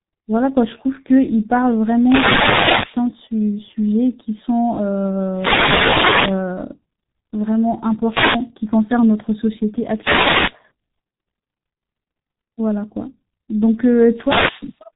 Voilà quoi, je trouve qu'il parle vraiment de certains su- sujets qui sont euh, euh, vraiment importants, qui concernent notre société actuelle. Voilà quoi. Donc euh, toi,